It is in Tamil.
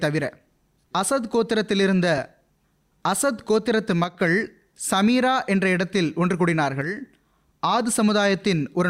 தவிர அசத் கோத்திரத்திலிருந்த அசத் கோத்திரத்து மக்கள் சமீரா என்ற இடத்தில் ஒன்று கூடினார்கள் ஆது சமுதாயத்தின் ஒரு